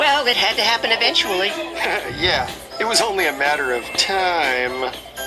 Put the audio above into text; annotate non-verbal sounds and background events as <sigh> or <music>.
Well, it had to happen eventually. <laughs> yeah, it was only a matter of time.